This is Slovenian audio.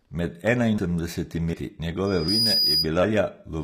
Med enainosemdesetimi leti njegove vladavine je bila Dalja v